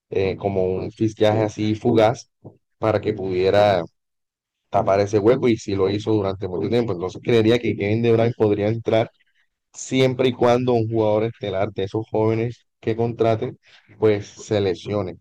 eh, como un fichaje así fugaz para que pudiera tapar ese hueco y si lo hizo durante mucho tiempo. Entonces creería que Kevin De Bruyne podría entrar siempre y cuando un jugador estelar de esos jóvenes que contraten pues se lesione.